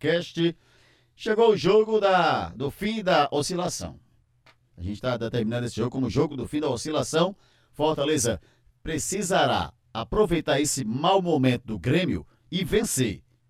Cast, chegou o jogo da, do fim da oscilação. A gente está determinando esse jogo como jogo do fim da oscilação. Fortaleza precisará aproveitar esse mau momento do Grêmio e vencer.